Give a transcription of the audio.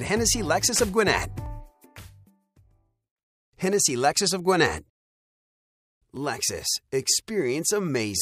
Hennessy Lexus of Gwinnett. Hennessy Lexus of Gwinnett. Lexus. Experience amazing.